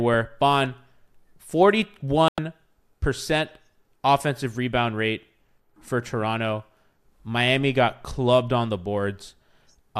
were. Bond, 41% offensive rebound rate for Toronto. Miami got clubbed on the boards.